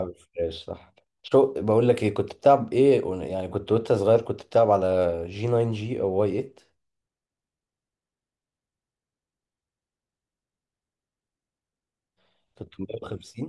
الفلاش صح شو بقول لك ايه كنت بتلعب ايه ون- يعني كنت وانت صغير كنت بتلعب على جي 9 جي او واي 8 350